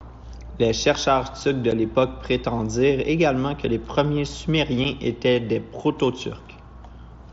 Les chercheurs turcs de l'époque prétendirent également que les premiers Sumériens étaient des proto-turcs.